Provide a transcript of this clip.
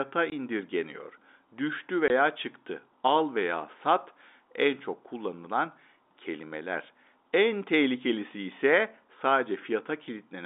fiyata indirgeniyor. Düştü veya çıktı, al veya sat en çok kullanılan kelimeler. En tehlikelisi ise sadece fiyata kilitlenen